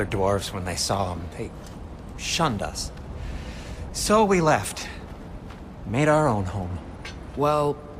dwarves, when they saw him, they shunned us. So we left, Made our own home. Well,